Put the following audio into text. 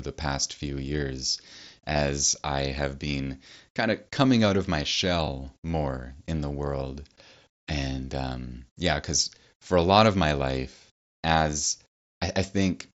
the past few years as I have been kind of coming out of my shell more in the world. And um, yeah, because for a lot of my life as I, I think